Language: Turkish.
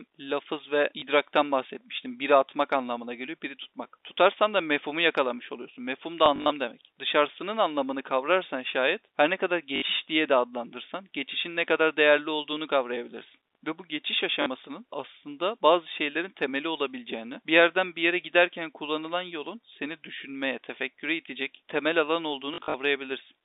lafız ve idraktan bahsetmiştim. Biri atmak anlamına geliyor, biri tutmak. Tutarsan da mefhumu yakalamış oluyorsun. Mefhum da anlam demek. Dışarısının anlamını kavrarsan şayet her ne kadar geçiş diye de adlandırsan geçişin ne kadar değerli olduğunu kavrayabilirsin ve bu geçiş aşamasının aslında bazı şeylerin temeli olabileceğini, bir yerden bir yere giderken kullanılan yolun seni düşünmeye, tefekküre itecek temel alan olduğunu kavrayabilirsin.